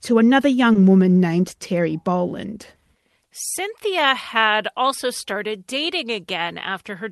to another young woman named Terry Boland. Cynthia had also started dating again after her